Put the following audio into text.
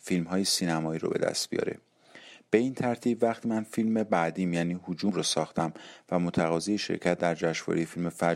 فیلم های سینمایی رو به دست بیاره به این ترتیب وقتی من فیلم بعدیم یعنی حجوم رو ساختم و متقاضی شرکت در جشنواره فیلم فجر